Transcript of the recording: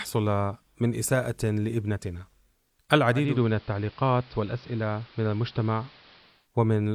يحصل من إساءة لابنتنا العديد من التعليقات والأسئلة من المجتمع ومن